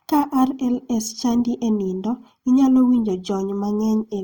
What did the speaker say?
Ka RLS chandi e nindo, inyalo winjo jony mang'eny e